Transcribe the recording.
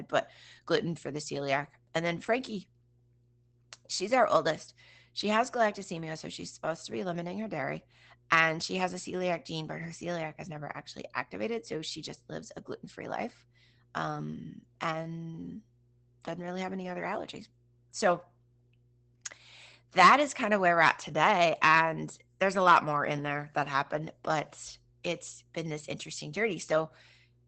but gluten for the celiac. And then Frankie, she's our oldest. She has galactosemia, so she's supposed to be limiting her dairy. And she has a celiac gene, but her celiac has never actually activated. So she just lives a gluten free life um, and doesn't really have any other allergies. So that is kind of where we're at today. And there's a lot more in there that happened, but it's been this interesting journey. So